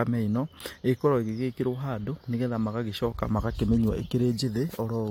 thakame ĩno ĩgĩgĩkoragwo ĩgĩgĩkĩrwo handũ nĩgetha magagĩcoka magakamĩnyua ĩkĩrĩ njĩthĩ oro